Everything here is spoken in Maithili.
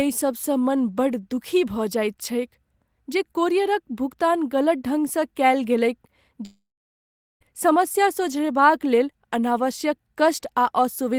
सबसँ मन बड़ दुखी भऽ जाइत छैक जे कोरियरक भुगतान गलत ढङ्ग सँ कयल गेलैक समस्या सोझरेबाक लेल अनावश्यक कष्ट आ असुविधा